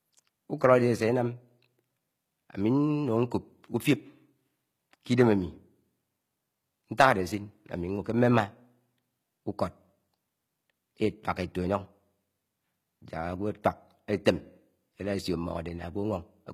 ukod ade áse ánám ámi nún kóp úfúop ke īdem āmi ṉták áde ásin ami nwo ke. m̃me mma ukod etuaka eto āyōng ỹak agwo ētúák ētem ēlad ésin m̃m̱oṉ áde Iák āgwo̱